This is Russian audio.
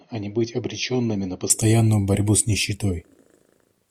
а не быть обреченными на постоянную борьбу с нищетой.